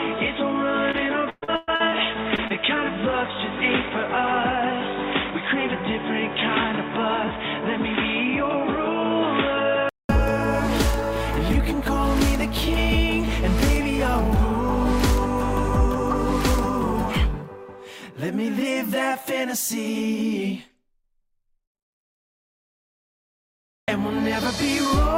hearts just ain't for us We crave a different kind of buzz Let me be your ruler And you can call me the king And baby I'll rule Let me live that fantasy And we'll never be